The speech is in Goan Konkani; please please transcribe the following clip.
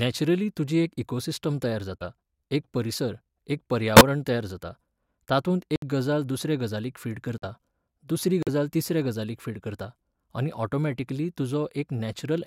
नॅच्युरली तुजी एक इकोसिस्टम तयार जाता, एक परिसर, एक पर्यावरण तयार जाता, तातूंत गजाल दुसऱ्या गजालीक फीड करता, दुसरी गजाल तिसऱ्या गजालीक फीड करता, आनी ऑटॉमॅटिकली तुजो एक नॅच्युरल